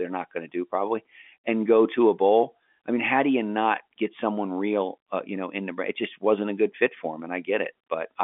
they're not going to do probably, and go to a bowl, I mean, how do you not get someone real, uh, you know, in the, it just wasn't a good fit for him. And I get it, but